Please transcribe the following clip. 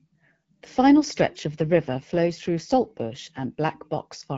The final stretch of the river flows through saltbush and Black Box